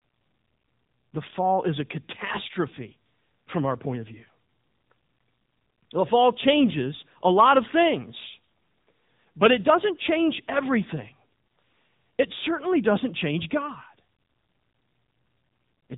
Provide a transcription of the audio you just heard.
the fall is a catastrophe from our point of view. The fall changes a lot of things, but it doesn't change everything. It certainly doesn't change God. It